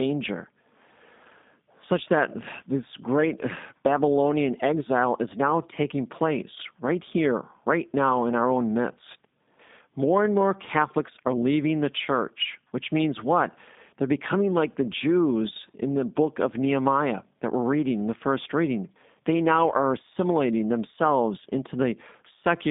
danger, such that this great Babylonian exile is now taking place right here, right now in our own midst. More and more Catholics are leaving the church, which means what? They're becoming like the Jews in the book of Nehemiah that we're reading in the first reading they now are assimilating themselves into the secular